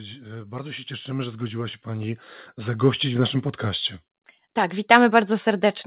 bardzo się cieszymy, że zgodziła się Pani zagościć w naszym podcaście. Tak, witamy bardzo serdecznie